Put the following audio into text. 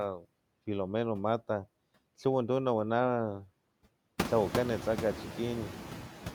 filomeno mata lhuwa tu nawana tlawakan atsa kachikin